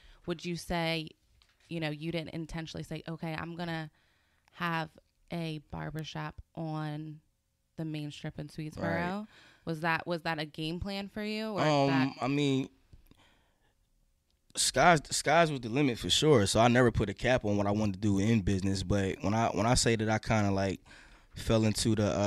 would you say you know, you didn't intentionally say, okay, I'm going to have a barbershop on the main strip in Swedesboro. Right. Was that was that a game plan for you? um, that- I mean, skies skies was the limit for sure. So I never put a cap on what I wanted to do in business. But when I when I say that I kind of like fell into the